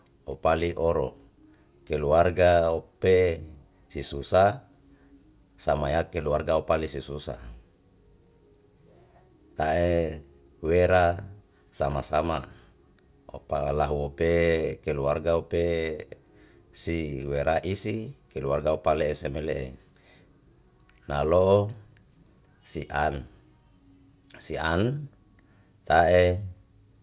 opali oro keluarga ope si susah samaya keluarga opale si susah tae wera sama sama opala huoepe keluarga ope si wera isi keluarga opale semele'e nalo si an si an ta'e